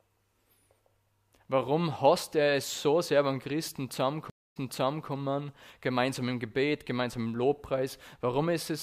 Warum hasst er es so sehr, wenn Christen zusammenkommen, gemeinsam im Gebet, gemeinsam im Lobpreis? Warum ist es